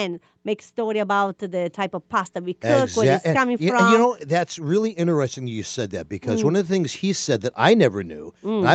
make story about the type of pasta we cook, exactly. where it's coming and, from. You know, that's really interesting. You said that because mm. one of the things he said that I never knew. Mm. I've